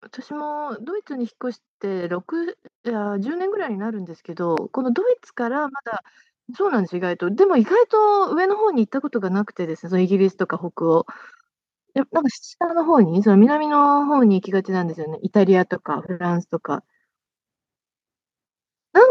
私もドイツに引っ越して6、いや、10年ぐらいになるんですけど、このドイツからまだ、そうなんです、意外と。でも意外と上の方に行ったことがなくてですね、そのイギリスとか北欧。やっぱなんか下の方に、その南の方に行きがちなんですよね。イタリアとかフランスとか。なん